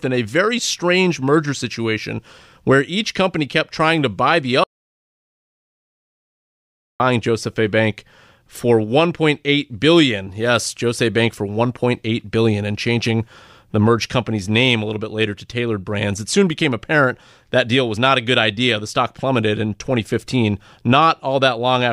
in a very strange merger situation where each company kept trying to buy the buying Joseph A. Bank for 1.8 billion. Yes, Jose Bank for 1.8 billion and changing the merged company's name a little bit later to Tailored Brands. It soon became apparent that deal was not a good idea. The stock plummeted in 2015, not all that long